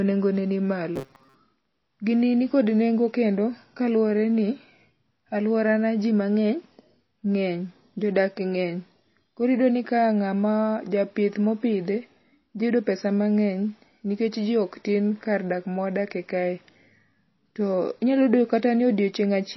nengo ne ni malo. Gini ni kod nengo kendo kaluwore ni aluora na ji mang'eny ng'eny jodak ng'eny. Koro iyudo ni ka ng'ama japith mopidhe dhi yudo pesa mang'eny nikech ji ok tin kar dak ma wadakie kae. To inyalo yudo kata ni odiochieng' achiel